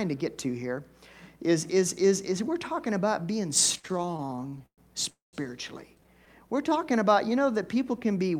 to get to here, is, is, is, is we're talking about being strong spiritually. We're talking about, you know, that people can be